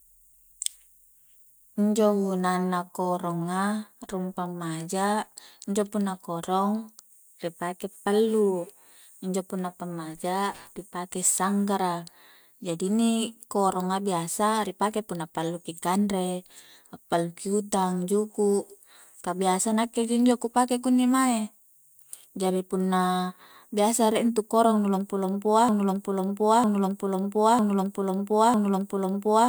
Injo gunanna koronga rung pammaja injo punna korong ri pake i a'pallu injo punna pammaja ri pake'i sanggara jadi inni koronga biasa ri pake punna a'pallu ki kanre, a'pallu ki utang juku' ka biasa nakke ji injo ku pake kunni mae jari punna biasa rie intu korong nu lompo-lompoa